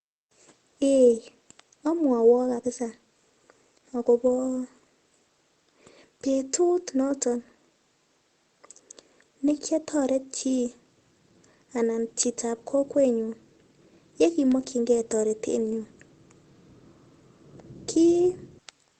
Ei omwowok kabisa akobo betut noton nekiotoret chii anan chitab kokwenyun yekimokyingen toretet neo, ki